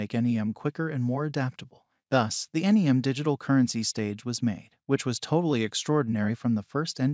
make NEM quicker and more adaptable. Thus, the NEM digital currency stage was made, which was totally extraordinary from the first NT